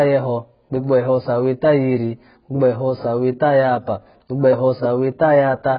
yeho, gbogbo eho saweta yihiri, gbogbo eho saweta ayahapa. gbogbo ho saweta ayahata.